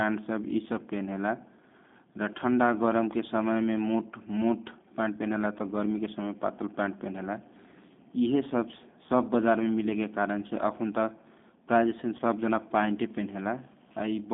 पायनट सब यि सब पेनेला आ ढनडा गरम के समय मे मोट पायनट पेनेला त गर्मी के समय मे पातलो पायनट पेनेला यिहे सब बजार में सब मिलेला उहेसे पायनट पेने